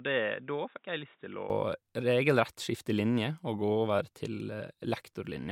det da fikk jeg lyst til å regelrett skifte linje og gå over til lektorlinja.